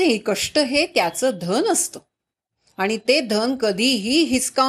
कष्ट हे त्याचं धन असतं आणि ते धन कधीही हिसकावून